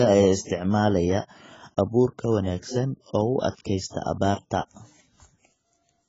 ayaa isticmaalaya abuur ka wanaagsan oo u adkaysta abaarta.